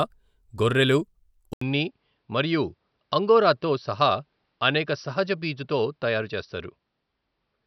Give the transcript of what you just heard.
గొర్రెలు ఉన్ని మరియు అంగోరాతో సహా అనేక సహజ పీచుతో తయారు చేస్తారు.